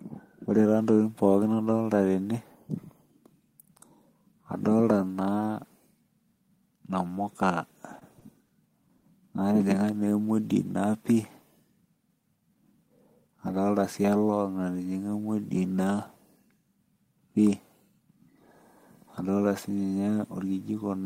Ore taa ntokitin pookin nadolita tene, adolita naa inamuka, natijinga naa emodiei naa pii. aeolta sii elong natijinga emodiei naa pii. adolta sii ninye orkijiko,